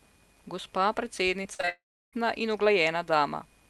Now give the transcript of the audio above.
Gospa predsednica prijetna in uglajena dama.